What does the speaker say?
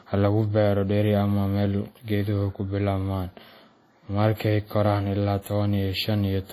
ha lagu beero dheri ama meel geeduhu ku bilaabmaan. Markay koraan ilaa toban ila shan iyo